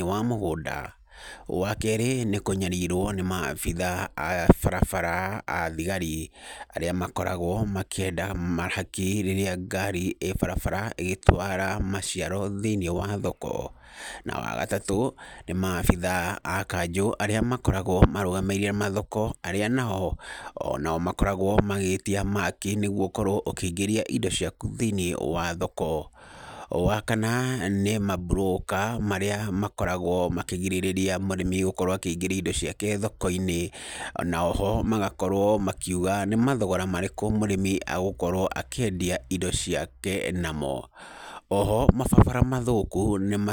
wa mũgũnda. Wa kerĩ, nĩ kũnyarirwo nĩ maabithaa a barabara, a thigari arĩa makoragwo makĩenda mahaki rĩrĩa ngari ĩ barabara ĩgĩtwara maciaro thĩiniĩ wa thoko. Na wa gatatũ, nĩ maabithaa a kanjũ arĩa makoragwo marũgamĩrĩire mathoko arĩa nao makoragwo magĩtia mahaki nĩguo ũkorwo ũkĩingĩria indo ciaku thĩiniĩ wa thoko. Wa kana nĩ mamburũka marĩa makoragwo makĩgirĩrĩria mũrĩmi gũkorwo akĩingĩria indo ciake thoko-inĩ, na oho magakorwo makiuga nĩ mathogora marĩkũ mũrĩmi agũkorwo akĩendia indo ciake namo. Oho mabarabara mathũku